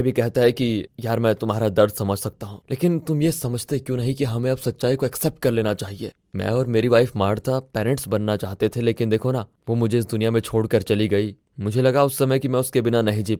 भी कहता है की यार मैं तुम्हारा दर्द समझ सकता हूँ लेकिन लेकिन तुम ये समझते क्यों नहीं कि हमें अब सच्चाई को एक्सेप्ट कर लेना चाहिए मैं और मेरी वाइफ मार्था पेरेंट्स बनना चाहते थे लेकिन देखो ना वो मुझे इस दुनिया में छोड़कर चली गई मुझे लगा उस समय कि मैं उसके बिना नहीं जी